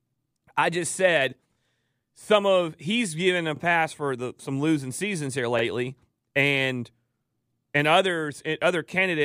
I just said some of he's given a pass for the some losing seasons here lately, and and others and other candidates